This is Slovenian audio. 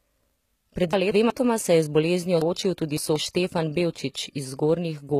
Pred dvema letoma se je z boleznijo soočil tudi Štefan Bevčič iz Zgornjih